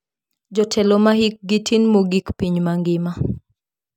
Jotelo ma hikgi tin mogik piny mangima.